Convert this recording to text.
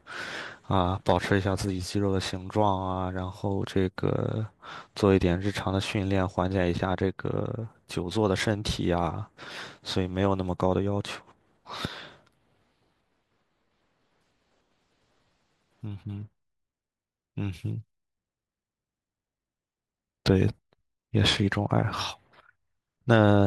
啊，保持一下自己肌肉的形状啊，然后这个做一点日常的训练，缓解一下这个久坐的身体呀，所以没有那么高的要求。嗯哼，嗯哼，对，也是一种爱好。那